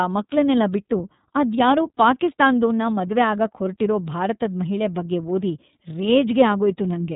ಮಕ್ಳನ್ನೆಲ್ಲ ಬಿಟ್ಟು ಅದ್ಯಾರೋ ಪಾಕಿಸ್ತಾನ್‌ದೋನ್ನ ಮದ್ವೆ ಆಗಕ್‌ ಹೊರ್ಟಿರೋ ಭಾರತದ್‌ ಮಹಿಳೆ ಬಗ್ಗೆ ಓದಿ ರೇಜ್ಗೆ ಆಗೋಯ್ತು ನಂಗೆ.